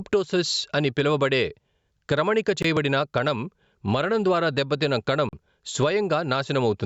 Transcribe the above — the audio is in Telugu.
అపోప్టోసిస్ అని పిలువబడే క్రమణిక చేయబడిన కణం మరణం ద్వారా దెబ్బతిన్న కణం స్వయంగా నాశనమవుతుంది.